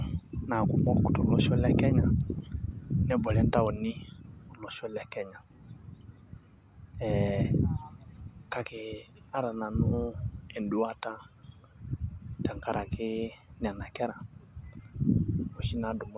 naa kumok tolosho le kenya. nebore ntaaoni tolosho le Kenya.ee kake aata nanu eduata tenkaraki nena kera, oshi naadumu